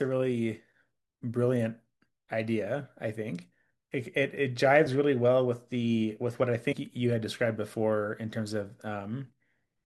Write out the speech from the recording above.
a really brilliant idea, I think. It, it it jives really well with the with what I think y- you had described before in terms of um